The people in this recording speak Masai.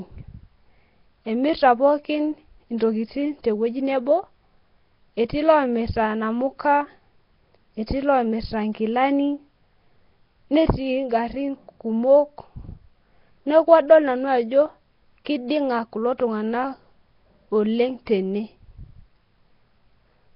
emirta pooki intokitin teweji nebo etii ilomirta inamuka etii ilomirta inkilani, netii igarin kumok , neeku adol nanu ajo kiding'a kulo tung'anak oleng' tene .